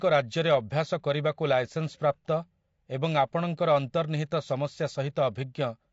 ରାଜ୍ୟରେ ଅଭ୍ୟାସ କରିବାକୁ ଲାଇସେନ୍ସ ପ୍ରାପ୍ତ ଏବଂ ଆପଣଙ୍କର ଅନ୍ତର୍ନିହିତ ସମସ୍ୟା ସହିତ ଅଭିଜ୍ଞ